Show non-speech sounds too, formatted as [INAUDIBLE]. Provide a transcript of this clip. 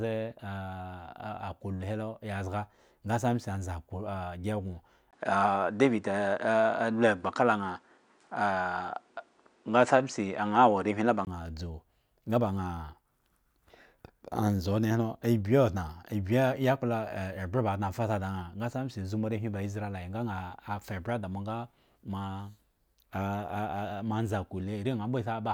"e" [HESITATION] akuulu he lo ya zga nga samso nze kakura gi go a david alu egba kala [HESITATION] asanson awo areuhi la ba dzu nga ba naa odne he lo abi odna abi yakpla eebre ba si sa dria nga asamson azu moarewhi ba isrealites nga aa ta ebre damo aga ma [HESITATION] nzi athuulu are aa mbo